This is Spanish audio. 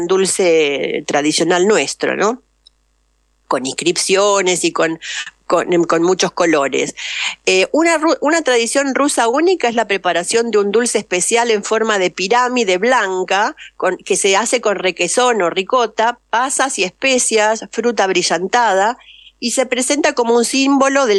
dulce tradicional nuestro, ¿no? Con inscripciones y con, con, em, muchos colores. Eh, una, tradición rusa única es la preparación de un dulce especial en forma de pirámide blanca, que se hace con requesón o ricota, pasas y especias, fruta brillantada y se presenta como un símbolo del